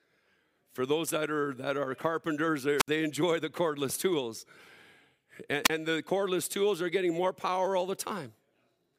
For those that are, that are carpenters, they enjoy the cordless tools. And, and the cordless tools are getting more power all the time.